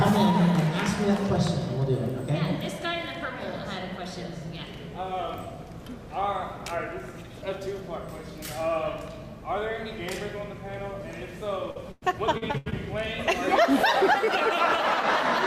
come in and ask me that question, and we'll do it, okay? Yeah, this guy in the purple had a question, yeah. Uh, all right, all right this is a two-part question. Um, are there any gamers on the panel? And if so, what games are you playing? Or, are you